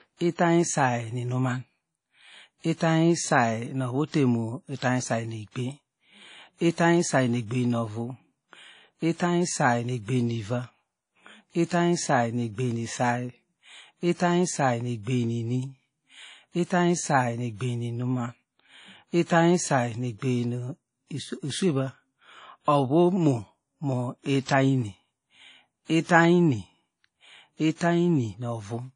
itany isay nu inuman itany isay nu ovu ote mu itay isan nu igbem itany isay nu egbem no vu itany isay nu egbem nuiva itany isay nu egbem nu isay itary isay nu egbem mi ini itary isay nu egbem mu ini itany isay nu egbem nu ishieva ovu omo mu itany ini itany ini itany ini nu ovu